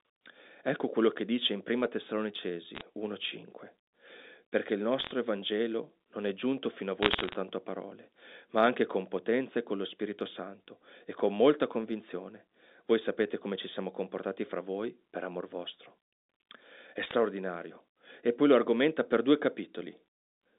Ecco quello che dice in Prima Tessalonicesi 1.5. Perché il nostro Evangelo non è giunto fino a voi soltanto a parole, ma anche con potenza e con lo Spirito Santo e con molta convinzione. Voi sapete come ci siamo comportati fra voi per amor vostro. È straordinario e poi lo argomenta per due capitoli.